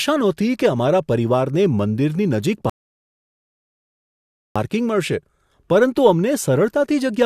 આશા નહોતી કે અમારા પરિવારને મંદિરની નજીક પાર્કિંગ મળશે, પરંતુ અમને સરળતાથી જગ્યા